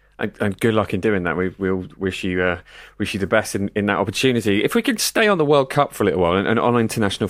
And, and, good luck in doing that. We, will wish you uh, wish you the best in, in that opportunity. If we could stay on the World Cup for a little while and, and, on international